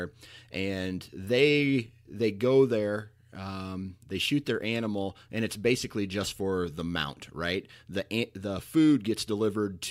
and they they go there. Um, they shoot their animal, and it's basically just for the mount, right? the The food gets delivered